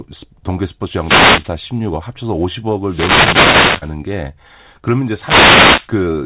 동계 스포츠 영재센터 16억 합쳐서 50억을 뇌물로 인정하지 않은 게 그러면 이제 30, 그